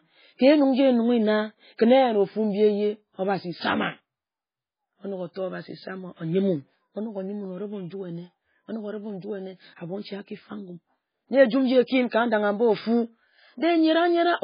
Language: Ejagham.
ka enung nji enunghe-na, kǝn eyen ofu mbi ehye, Obasi sama. Onok otor Obasi sama, oyi mun, oribe-un nju enne. Onok Oribe-un nju enne, ahbonche aki fag ngum na ejum nji eki yim ka ndangha-mba ofu. Then nyie-ra-yera,